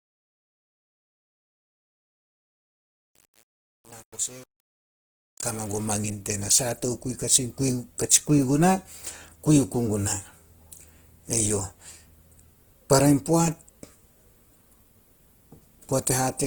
hate ne na kui nakei re- kui nakei re. Na pose kame guo mangin tena, saha tokui katsi kui- katsi kui guna, kui oku guna, eyouh. Para in poat, poat e hate